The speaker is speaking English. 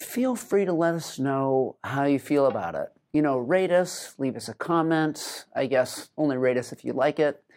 feel free to let us know how you feel about it. You know, rate us, leave us a comment. I guess only rate us if you like it.